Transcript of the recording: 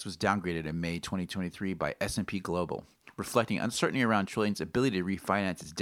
was downgraded in May 2023 by S&P Global, reflecting uncertainty around Trilliant's ability to refinance its debt